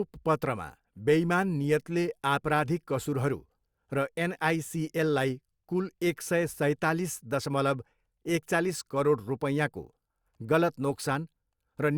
आरोपपत्रमा बेइमान नियतले आपराधिक कसुरहरू र एनआइसिएललाई कुल एक सय सैतालिस दशमलव एकचालिस करोड रुपैयाँको गलत नोक्सान र